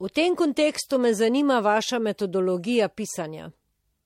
V tem kontekstu me zanima vaša metodologija pisanja.